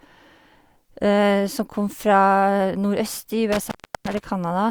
Som kom fra nordøst i Canada.